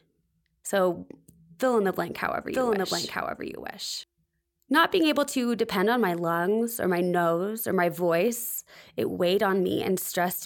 So fill in the blank however you wish. Not being able to depend on my lungs or my nose or my voice, it weighed on me and stressed